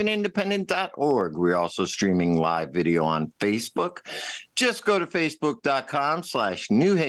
NewHavenIndependent.org. We're also streaming live video on Facebook. Just go to facebook.com slash New